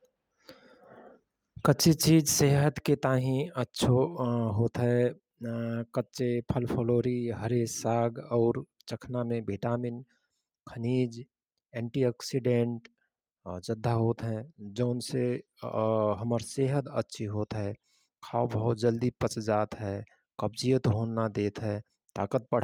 कच्चि चिझ सेहदके ताहिँ अच्छे होत हए । कच्चे फलफलोरी हरे साग और चखनामे भिटामिन खनिज एंटी अक्सीडेन्ट जद्धा होत हए । जौननसे हमर सेहद अच्छि होत हयं, खाओ भओ जल्दी पचातहए, कब्जियत होन ना देतहए ताकत